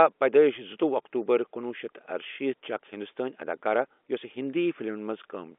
پیدٲیِش زٕتووہہ اکتوبر کنوہہ شیتھ ارشیٖت چھےٚ اکھ ہندوستٲنۍ اداکارا یوٚسہٕ ہِنٛدی فلمَن منٛز کٲم